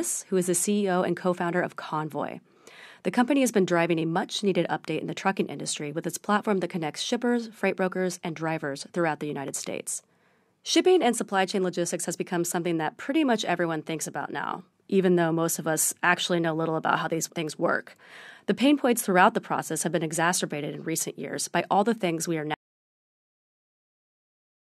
who is the CEO and co founder of Convoy. The company has been driving a much needed update in the trucking industry with its platform that connects shippers, freight brokers, and drivers throughout the United States. Shipping and supply chain logistics has become something that pretty much everyone thinks about now, even though most of us actually know little about how these things work. The pain points throughout the process have been exacerbated in recent years by all the things we are now